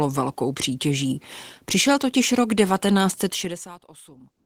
velkou přítěží. Přišel totiž rok 1968